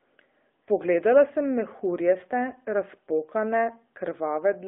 Pogledala sem mehurjaste, razpokane, krvave